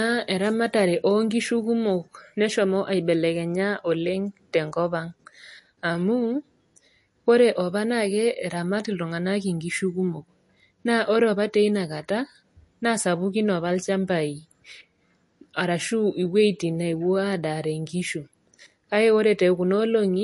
naa eramatare onkishu kumok neshomo aibelekenya oleng tenkop ang amu ore opa naa ke eramat iltung'anak inkishu kumok naa ore opa teina kata naa sapukin apa ilchambai arashu iwuejitin newuo adaare inkishu kake ore tekuna olong'i